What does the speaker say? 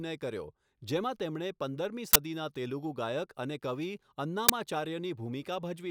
અભિનય કર્યો, જેમાં તેમણે પંદરમી સદીના તેલુગુ ગાયક અને કવિ અન્નામાચાર્યની ભૂમિકા ભજવી